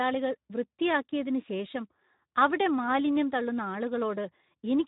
തൊഴിലാളികൾ വൃത്തിയാക്കിയതിന് ശേഷം അവിടെ മാലിന്യം തള്ളുന്ന ആളുകളോട് എനിക്ക്